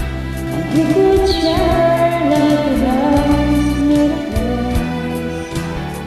And could shatter like a house made of glass